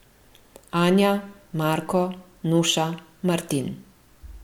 Anja, Marko, Nuša, Martin.